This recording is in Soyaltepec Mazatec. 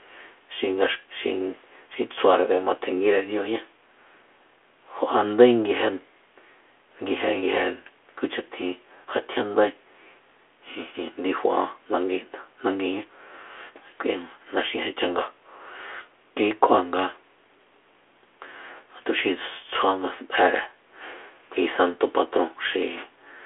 xi- nga- xi- xitsjuare b'ematjenguire diuñá fa'andae nguije nguije nguije kucha tjin jatjiandae ndifa nangui'na nanguiñá k'ui naxijen changáa kui kjua nga ja tuxí ss tsjua nga t'ere kui santo patron xi